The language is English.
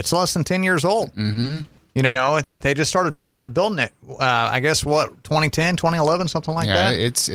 It's less than 10 years old. Mm-hmm. You know, they just started building it, uh, I guess, what, 2010, 2011, something like yeah, that? It's,